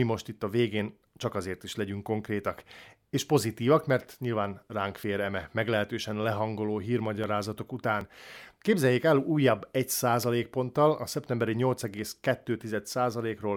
most itt a végén csak azért is legyünk konkrétak és pozitívak, mert nyilván ránk fér eme meglehetősen lehangoló hírmagyarázatok után. Képzeljék el újabb 1 ponttal a szeptemberi 8,2 ról